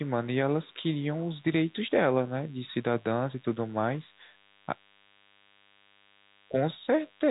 mano. E elas queriam os direitos dela, né? De cidadãs e tudo mais. Ah, Com certeza,